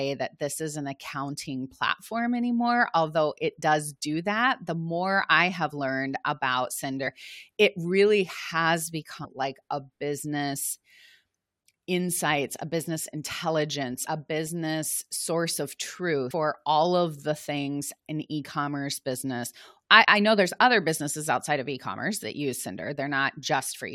that this is an accounting platform anymore, although it does do that. The more I have learned about Synder, it really has become like a business insights, a business intelligence, a business source of truth for all of the things in e commerce business. I, I, know there's other businesses outside of e commerce that use Synder. They're not just for e